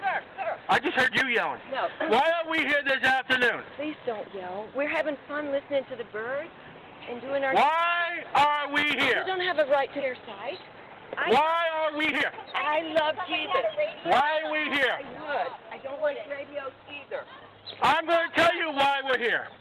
sir, sir. I just heard you yelling. No. Why are we here this afternoon? Please don't yell. We're having fun listening to the birds and doing our... Why are we here? You don't have a right to ear sight. I Why are we here? I love Jesus. Why are we here? I would. I don't like radios either. I'm going to tell you why we're here.